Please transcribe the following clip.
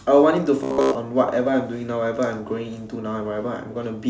I would want it to focus on whatever I'm doing now whatever I'm going into now and whatever I am going to